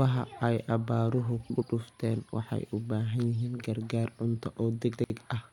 ay abaaruhu ku dhufteen waxay u baahan yihiin gargaar cunto oo degdeg ah.